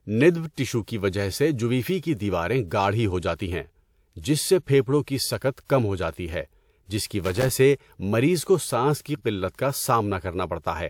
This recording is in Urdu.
ندب ٹشو کی وجہ سے جویفی کی دیواریں گاڑھی ہو جاتی ہیں، جس سے پھیپھڑوں کی سکت کم ہو جاتی ہے جس کی وجہ سے مریض کو سانس کی قلت کا سامنا کرنا پڑتا ہے۔